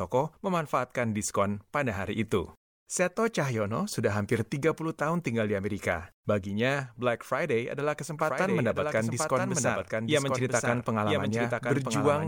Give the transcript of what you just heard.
toko-toko memanfaatkan diskon pada hari itu. Seto Cahyono sudah hampir 30 tahun tinggal di Amerika. Baginya, Black Friday adalah kesempatan mendapatkan diskon besar. Ia menceritakan pengalamannya berjuang